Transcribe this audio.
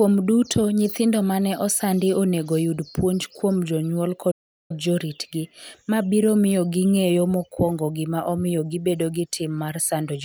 Kuom duto, nyithindo mane osandi onego yud puonj kuom jonyuol kod joritgi, ma biro miyo ging’eyo mokwongo gima omiyo gibedo gi tim mar sando